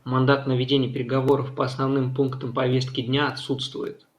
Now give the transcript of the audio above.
мандат на ведение переговоров по основным пунктам повестки дня отсутствует.